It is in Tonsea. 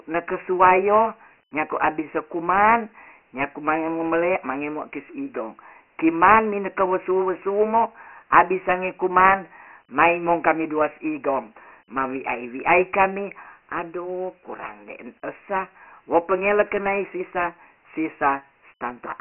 nekesuwaio nyaku ambi sekuman. nyaku mangemo mele mangemo ki idong kiman minekewesu wesumo abis sange kuman maimo kami duas igong mawiai-wiai kami adoh orangde esa wopengele kenei sisa, sisa tanta